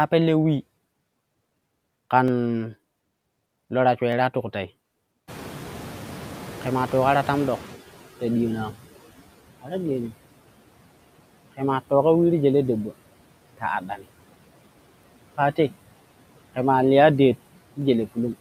ƙaa pelle ulii kam lo ta shue ye ta tuk tei, ke maa tooka ta tam ɗok ta diyani ya, a ta diyanim, ke maa took ulii ti jele daɓɓa ta aɗɗani ƙaa te ƙe maa liya deet ti jele fulum